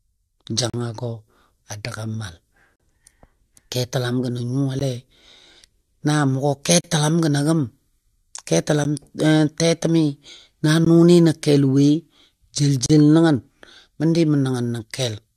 jangagɔ a dəg a mal ketəlam gəmo nyuwa na a mʊgo ketəlam gəna gəm ketəlam tɛtɛmi na nʊnɨ nə kel woi jeljel nəngən məndi mən nəngnə kel